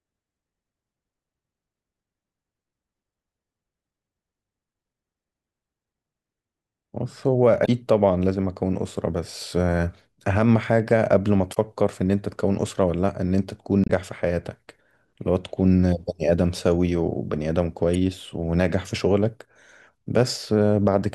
بص هو اكيد طبعا لازم اكون اسره بس آه، اهم حاجه قبل ما تفكر في ان انت تكون اسره ولا لا ان انت تكون ناجح في حياتك لو تكون بني ادم سوي وبني ادم كويس وناجح في شغلك بس آه، بعد